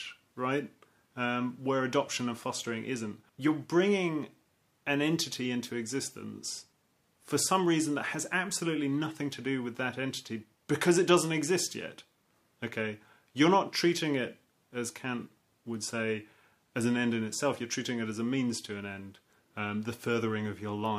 right? Um, where adoption and fostering isn't. You're bringing an entity into existence for some reason that has absolutely nothing to do with that entity because it doesn't exist yet. Okay, you're not treating it as Kant would say as an end in itself. You're treating it as a means to an end, um, the furthering of your line